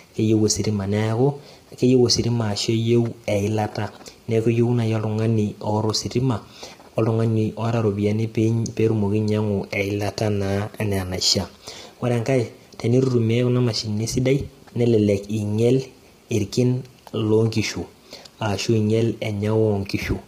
ashu eyieu eilata enaa enaisha ore enkae na tenitu itumiai kuna mashinini esidai nelek inyal irkin lonkishu ashubenyawa onkishu